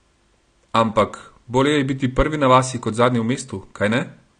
Ampak, bolje je biti prvi na vasi kot zadnji v mestu, kajne?